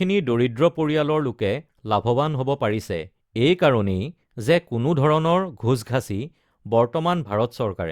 দৰিদ্ৰ পৰিয়ালৰ লোকে লাভৱান হ'ব পাৰিছে এই কাৰণেই যে কোনো ধৰণৰ ঘোচ-ঘাচি বৰ্তমান ভাৰত চৰকাৰে